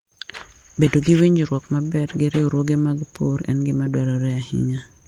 Bedo gi winjruok maber gi riwruoge mag pur en gima dwarore ahinya.